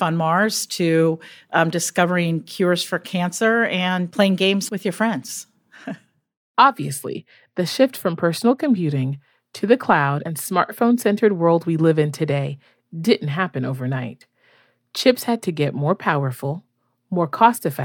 on mars to um, discovering cures for cancer and playing games with your friends obviously the shift from personal computing to the cloud and smartphone centered world we live in today didn't happen overnight chips had to get more powerful more cost